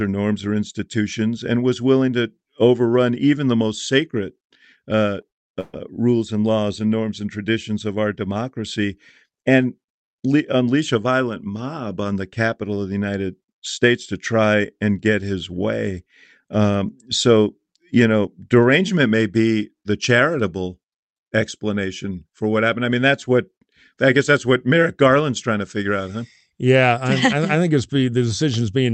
or norms or institutions, and was willing to overrun even the most sacred uh, uh, rules and laws and norms and traditions of our democracy, and le- unleash a violent mob on the capital of the United States to try and get his way. Um, so, you know, derangement may be the charitable explanation for what happened. I mean, that's what I guess that's what Merrick Garland's trying to figure out, huh? Yeah, I, I think it's be, the decision's being